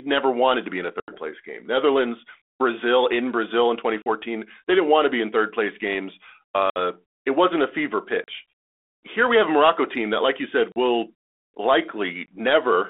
never wanted to be in a third place game. Netherlands, Brazil in Brazil in 2014, they didn't want to be in third place games. Uh, it wasn't a fever pitch here we have a Morocco team that, like you said, will likely never